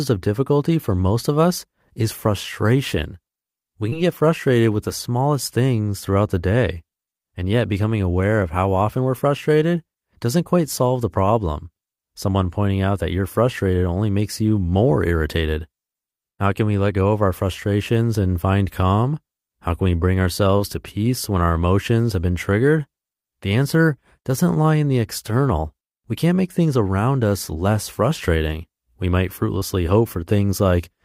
of difficulty for most of us is frustration. We can get frustrated with the smallest things throughout the day, and yet becoming aware of how often we're frustrated doesn't quite solve the problem. Someone pointing out that you're frustrated only makes you more irritated. How can we let go of our frustrations and find calm? How can we bring ourselves to peace when our emotions have been triggered? The answer doesn't lie in the external. We can't make things around us less frustrating. We might fruitlessly hope for things like